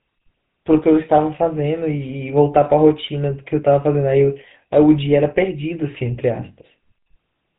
pro que eu estava fazendo e, e voltar para a rotina do que eu estava fazendo. Aí, eu- aí o dia era perdido, assim, entre aspas.